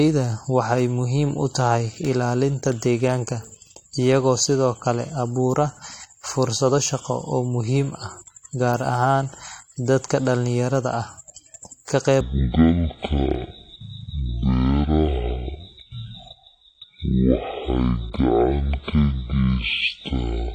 waxay muhiim u tahay ilaalinta deegaanka, iyagoo sidoo kale abuura fursado shaqo oo muhiim ah, gaar ahaan dadka dhallinyarada ah. Ka qaybgalka beerta waxay gacan ka geystaa